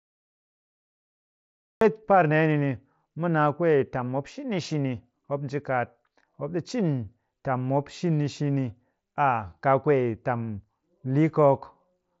Weet par ndeeni ni, mu naa kwee tam mop shini shini. Mop nji kaat. Mop ɗi cin tam mop shini shini. A kaa kwee tam liikook,